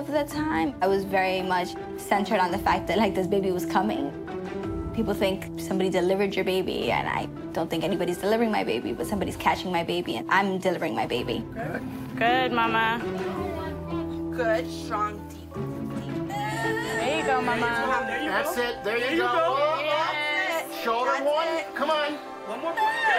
of the time. I was very much centered on the fact that like this baby was coming. People think somebody delivered your baby, and I don't think anybody's delivering my baby, but somebody's catching my baby, and I'm delivering my baby. Good, Good mama. Good, strong there you go, Mama. That's it. There, there you go. go. Yeah. Shoulder That's one. It. Come on. One more point. There